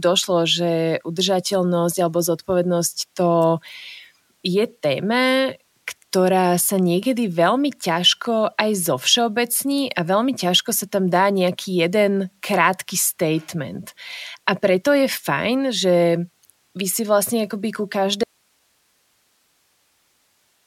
došlo, že udržateľnosť alebo zodpovednosť to je téma, ktorá sa niekedy veľmi ťažko aj zo všeobecní a veľmi ťažko sa tam dá nejaký jeden krátky statement. A preto je fajn, že vy si vlastne akoby ku každej